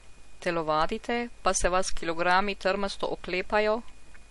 Telovadite, pa se vas kilogrami trmasto oklepajo?